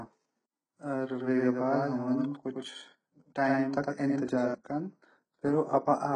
दीण अर वेक बाद हमन कुछ टैम तक इंतजार कन। फिर ऊ अपड